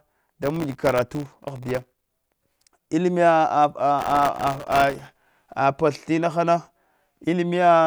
da miya chimiya karatu ahdiya umiya araa poth tina inahana limitta